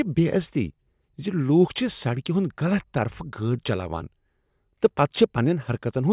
بے عزتی ز لوکھ چھ سڑکہ ہنٛد غلط طرفہٕ گٲڑ چلاوان تہٕ پتہٕ چھ پننین حرکژن ہنٛد